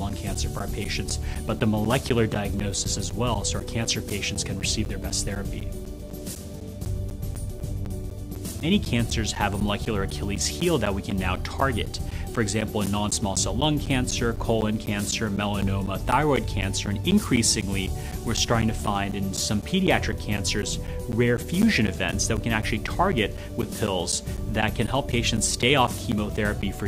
lung cancer for our patients, but the molecular diagnosis as well so our cancer patients can receive their best therapy. Many cancers have a molecular Achilles heel that we can now target. For example, in non small cell lung cancer, colon cancer, melanoma, thyroid cancer, and increasingly, we're starting to find in some pediatric cancers rare fusion events that we can actually target with pills that can help patients stay off chemotherapy for